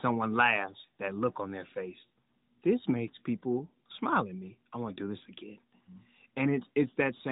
someone laughs, that look on their face?" this makes people smile at me. I want to do this again. Mm-hmm. And it's it's that